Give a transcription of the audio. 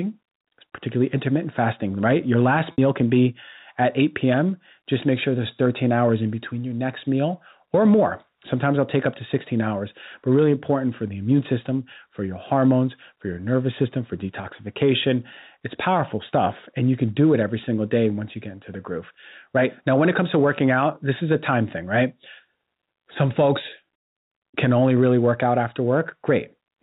particularly intermittent fasting, right? Your last meal can be at 8 p.m. Just make sure there's 13 hours in between your next meal or more. Sometimes I'll take up to 16 hours, but really important for the immune system, for your hormones, for your nervous system, for detoxification. It's powerful stuff, and you can do it every single day once you get into the groove, right? Now, when it comes to working out, this is a time thing, right? Some folks can only really work out after work. Great.